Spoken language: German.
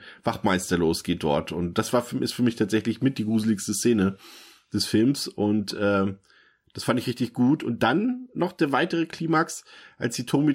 Wachmeister losgeht dort. Und das war für, ist für mich tatsächlich mit die gruseligste Szene des Films und äh, das fand ich richtig gut. Und dann noch der weitere Klimax, als die Tomi